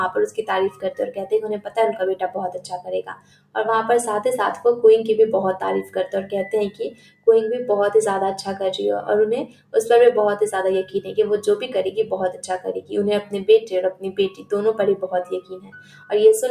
पर उसकी तारीफ़ करते और कहते हैं कि उन्हें पता है उनका बेटा बहुत अच्छा करेगा और वहाँ पर साथ ही साथ वो कुइंग की भी बहुत तारीफ़ करते और कहते हैं कि कोइंग भी बहुत ही ज़्यादा अच्छा कर रही है और उन्हें उस पर भी बहुत ही ज़्यादा यकीन है कि वो जो भी करेगी बहुत अच्छा करेगी उन्हें अपने बेटे और अपनी बेटी दोनों पर ही बहुत यकीन है और ये